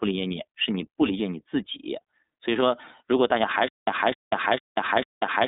理解你，是你不理解你自己。所以说，如果大家还